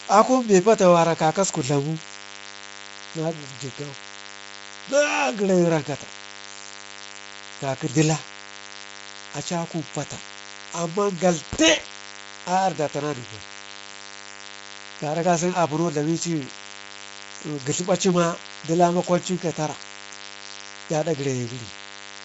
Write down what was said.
Akun be pata wara kakasku dlamu na jigab na gərayu rankata, kakidila aci akun pata amman galte a yarda ta na nen bai, gada kasən apuno dlamici gidla bacima dila makwancin ka tara gada gərayu gəri